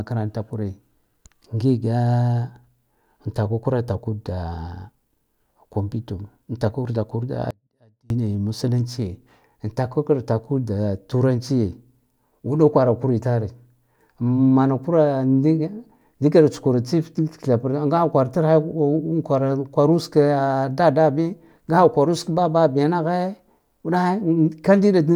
makaranta kura ngiga an takwa kuratakud da computer taka kura takud da addini musulunciye an taka kura takudda turanci ye uɗa kwakritare mankwa dikera tsukura tsiftsiya thaprte ngakur kura kwara kwar us ka a dadabi ngakha kura usk bababiya naghe uɗaghe ka ndida